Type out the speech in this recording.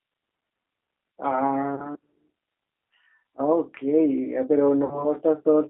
Ah. Ah, ok, ah, pero no estás todo el